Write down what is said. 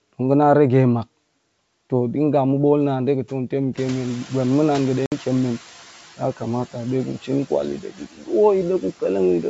ha̱ na rege makto dinga ma̱ bo̱o̱t naah de ga̱ tong tameke men gwen ma̱ nana ga̱ de tiam men, yakamata ɗe gu shin kwal li de gu ɗua̱ ɗe gu keleng yi de